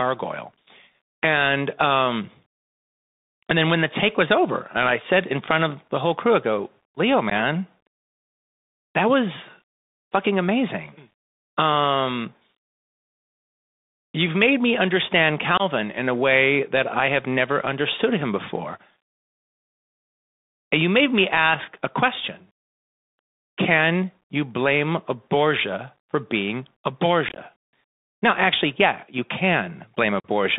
gargoyle. And, um, and then when the take was over, and I said in front of the whole crew, I go, Leo, man, that was fucking amazing. Hmm. Um, you've made me understand Calvin in a way that I have never understood him before. And you made me ask a question Can you blame a Borgia for being a Borgia? Now, actually, yeah, you can blame a Borgia